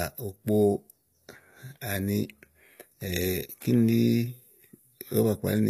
okpòo àni kíni úni bàa kpalini